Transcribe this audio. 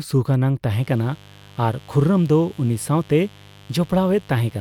ᱥᱩᱠᱷ ᱟᱱᱟᱜ ᱛᱟᱦᱮᱸᱠᱟᱱᱟ ᱟᱨ ᱠᱷᱩᱨᱨᱚᱢ ᱫᱚ ᱩᱱᱤ ᱥᱟᱣᱛᱮ ᱡᱚᱯᱲᱟᱣ ᱮ ᱛᱟᱦᱮᱸ